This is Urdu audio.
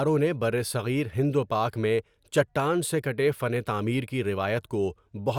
غاروں نے برصغیر ہند و پاک میں چٹان سے کٹے فن تعمیر کی روایت کو